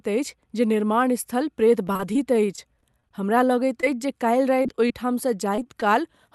अछि जे निर्माण स्थल प्रेतबाधित अछि। हमरा लगैत अछि जे काल्हि रात ओहिठाम सँ जाइत काल